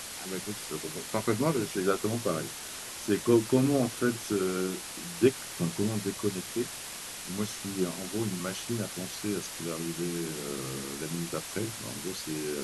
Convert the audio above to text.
Ah bah écoute, je comprends parfaitement, je suis exactement pareil. C'est co- comment, en fait, euh, dé- enfin, comment déconnecter? Moi, je suis en gros une machine à penser à ce qui va arriver euh, la minute après. En gros, c'est, euh,